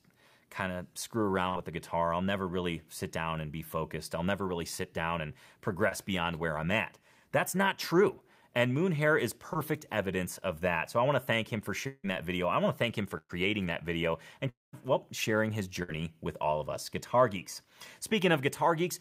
kind of screw around with the guitar. I'll never really sit down and be focused. I'll never really sit down and progress beyond where I'm at. That's not true. And Moonhair is perfect evidence of that. So I want to thank him for sharing that video. I want to thank him for creating that video and of, well, sharing his journey with all of us guitar geeks. Speaking of guitar geeks,